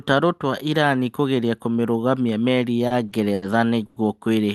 Tũtarũ twa Irani kũgeria kũmĩrũgamia merĩ ya Ngeretha nĩgũo